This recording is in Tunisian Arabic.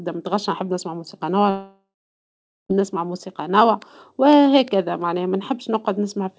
مغشة نحب نسمع موسيقى نوع نسمع موسيقى نوع ، وهكذا معناها منحبش نقعد نسمع